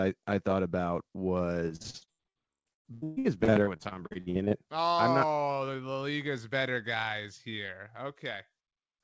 I, I thought about was the league is better with Tom Brady in it. Oh, not, the league is better, guys, here. Okay.